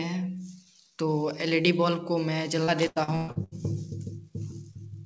हैं तो LED e bulb को मैं जला देता हूँ